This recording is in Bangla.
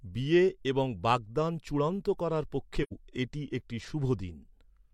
বিয়ে এবং বাগদান চূড়ান্ত করার পক্ষেও এটি একটি শুভ দিন।